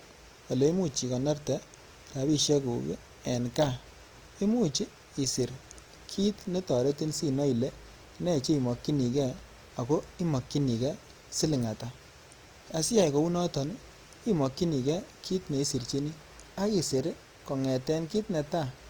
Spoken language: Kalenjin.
eleimuch ikonorte rabishekuk en kaa, imuch isir kiit netoretin sinoe ilee nee chemokyinikee akoo imokyinikee silingata, asiyai kounoton imokyinikee kiit neisirchini ak isir kong'eten kiit netaa